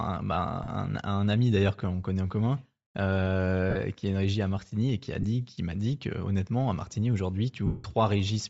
bah, un, ami d'ailleurs qu'on connaît en commun, euh, qui est une régie à Martigny et qui a dit, qui m'a dit que honnêtement à Martigny aujourd'hui, tu trois régies